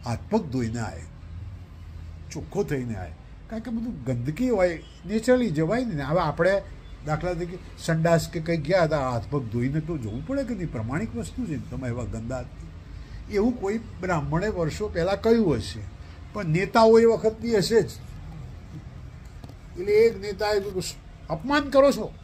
હાથપગ ધોઈને આવે ચોખ્ખો થઈને આવે કારણ કે બધું ગંદકી હોય નેચરલી જવાય ને હવે આપણે દાખલા તરીકે સંડાસ કે કંઈ ગયા હતા હાથપગ ધોઈને તો જવું પડે કે નહીં પ્રમાણિક વસ્તુ છે ને તમે એવા ગંદા એવું કોઈ બ્રાહ્મણે વર્ષો પહેલાં કહ્યું હશે પણ નેતાઓ એ વખતની હશે જ એટલે એક નેતાએ અપમાન કરો છો